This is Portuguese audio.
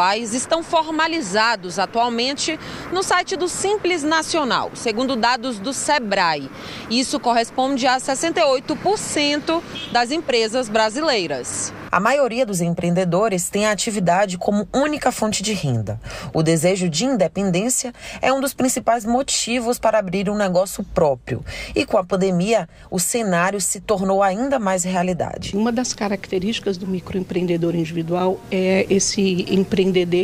estão formalizados atualmente no site do Simples Nacional, segundo dados do Sebrae. Isso corresponde a 68% das empresas brasileiras brasileiras. A maioria dos empreendedores tem a atividade como única fonte de renda. O desejo de independência é um dos principais motivos para abrir um negócio próprio. E com a pandemia, o cenário se tornou ainda mais realidade. Uma das características do microempreendedor individual é esse empreender,